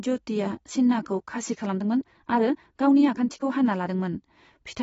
ज्य'तिया चिन्नाखौ खासि खालामदोंमोन आरो गावनि आखान्थिखौ हाना लादोंमोन, फिथाइ